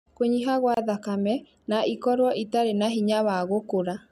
Kũnyiha kwa thakame, na ikorwo itarĩ na hinya wa gũkũra.